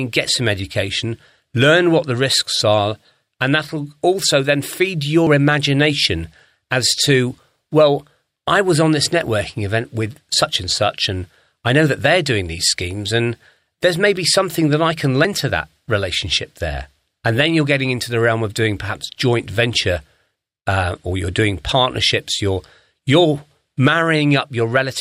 get some education, learn what the risks are, and that'll also then feed your imagination as to, well, I was on this networking event with such and such, and I know that they're doing these schemes, and there's maybe something that I can lend to that relationship there. And then you're getting into the realm of doing perhaps joint venture, uh, or you're doing partnerships. You're you're marrying up your relative